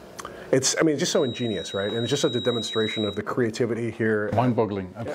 It's, I mean, it's just so ingenious, right? And it's just such a demonstration of the creativity here. Mind-boggling,